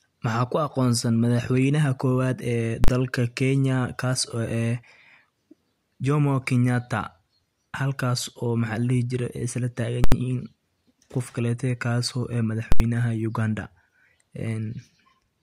Maxa ku aqoonsan madaxweeynaha kuwaat , ee dalka keenya ee kasoo oo eeh jomoo kenyataa halkaso maxaladhe jiray Isla taganyahin qoofkaleeto kaso. Oo madaxweynaha yuganda een.